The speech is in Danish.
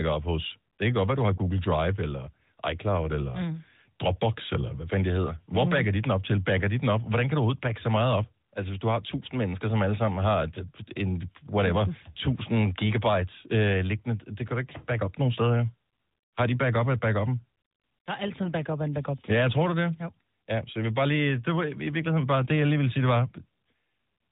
op hos. Det kan godt være, du har Google Drive, eller iCloud, eller mm. Dropbox, eller hvad fanden det hedder. Hvor mm. bagger de den op til? Bagger de den op? Hvordan kan du overhovedet bagge så meget op? Altså, hvis du har 1000 mennesker, som alle sammen har et, en, whatever, 1000 gigabyte øh, liggende, det kan du ikke back up nogen steder, jo. Har de backup af backupen? Der er altid backup af en backup. Ja, jeg tror du det? Jo. Ja, så jeg vil bare lige, det var i virkeligheden bare det, jeg lige ville sige, det var,